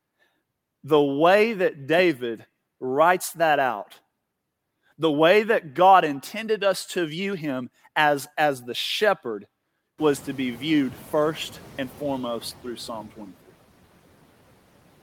The way that David writes that out the way that God intended us to view him as, as the shepherd was to be viewed first and foremost through Psalm 23.